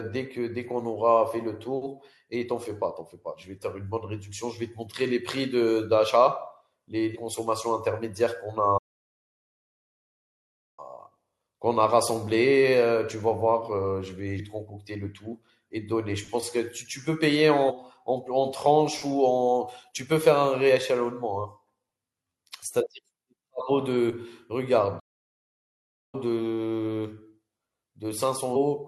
dès que dès qu'on aura fait le tour. Et t'en fais pas, t'en fais pas. Je vais te faire une bonne réduction. Je vais te montrer les prix de- d'achat, les, consommations intermédiaires qu'on a a qu'on a rassemblées. Euh, tu vas voir, euh, je vais te concocter le tout et te donner. Je pense que tu, tu peux payer en, en, en tranches ou en tu peux faire un rééchelonnement. hein. C'est-à-dire travaux de regarde de de 500 euros,